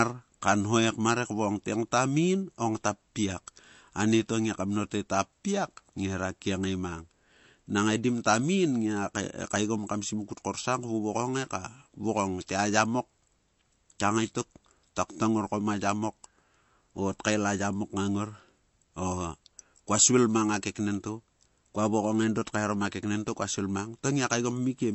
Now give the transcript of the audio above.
ka nho ekmar e kvokong te ngta min o ngta ppiak. Anieto ngiaka mnor te ta ppiak. ngera kiengae mang. Nang edim ta mim ngai kaegom kam simkut korsang kvuvolong heka vokong te ayamok. o tkael a yamok ngang ngor-o ko ma yamek. o tkaeharom a keken to kua svil mang. to ngai kaegom kmikiem.